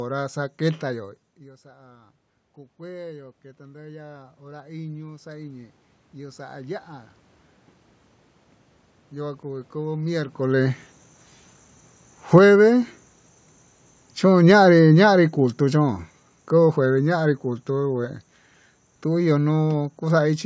hora xaketa yo'ó iho xa'a kuu kunró, ketondeya hora iño'o xainí yo'o xa'a ya'á yo'o kuu ko'o miercoles jueves chun ñanré ñanré kutuu chón koto ni ñanré kotuu ngué tuu yuu no'o kuxai